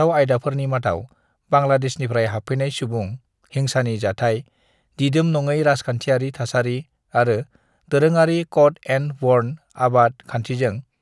आयदाफोरनि मादाव बांग्लादेशनिफ्राय हाबफैनाय सुबुं, हिंसानि जाथाय, दिदोम नङै राजखान्थियारि थासारि आरो दोरोङारि कट-एंड-बर्न आबाद खान्थिजों